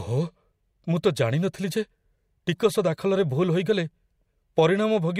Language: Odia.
ଓହୋ! ମୁଁ ତ ଜାଣି ନଥିଲି ଯେ ଟିକସ ଦାଖଲରେ ଭୁଲ୍ ହୋଇଗଲେ ପରିଣାମ